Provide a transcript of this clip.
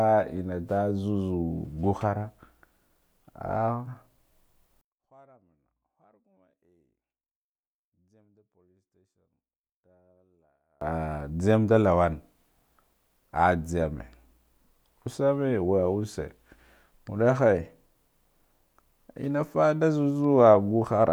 enna nda zuzu nguhara ah khura mana to khurkama eh nzeyam da police station nda laa nze nda lawan ah nzeyame usame yau use wadda ennasa nda zuzuwa ngahara